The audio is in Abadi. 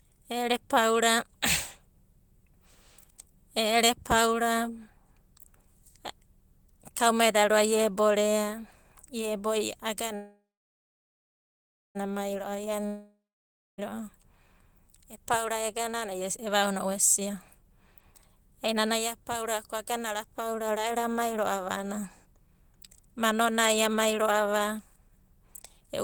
E'ero epaura, e'ero epaura kaumaida rua iebora. Agana amai ro'ava, iana ro'avi, epaura egana a'ana ero a'ana e vaono'u esia. Nana ai apaura ko agana ro'a a'ero amai ro'ava a'anana manonai amai ro'ava, e'u